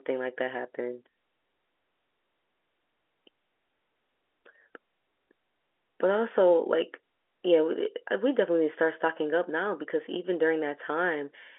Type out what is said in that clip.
something like that happened. But also, like, yeah, we, uh, we definitely need to start stocking up now because even during that time,